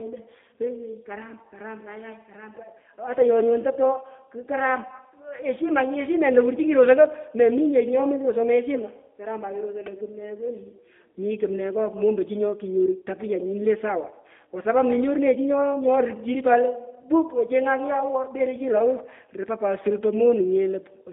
lo eeh karam karam koyay karam kayai ooh ata yonyi woni toptoo kukaram po eshima eshimen lowur chukirosoi ko mominye chi nyomoroy kusomoi eshima karam pat kerosoi lo kumne kweli mi kumne ngo mombochi nyokinyoru tapiya nyini le sawa kwa sapapu menyorunenyi nye chi nyomwoi lo rupchini pat lo pu ochengan nyao wo, lechine chi lo rupa rat osul po monunge lo pu